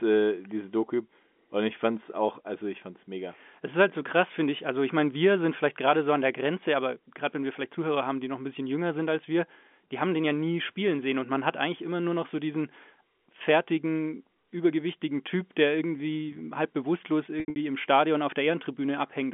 äh, diese Doku. Und ich fand es auch, also ich fand es mega. Es ist halt so krass, finde ich. Also ich meine, wir sind vielleicht gerade so an der Grenze, aber gerade wenn wir vielleicht Zuhörer haben, die noch ein bisschen jünger sind als wir, die haben den ja nie spielen sehen und man hat eigentlich immer nur noch so diesen fertigen, übergewichtigen Typ, der irgendwie halb bewusstlos irgendwie im Stadion auf der Ehrentribüne abhängt